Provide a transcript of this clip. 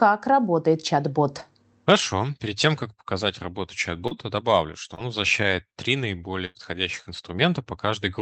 как работает чат-бот. Хорошо. Перед тем, как показать работу чат-бота, добавлю, что он возвращает три наиболее подходящих инструмента по каждой